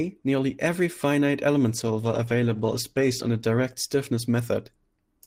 nearly every finite element solver available is based on the direct stiffness method.